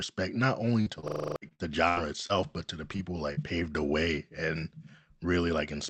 respect not only to the genre itself but to the people who, like paved the way and really like